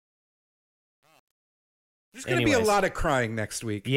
cried. Ugh. There's going to be a lot of crying next week.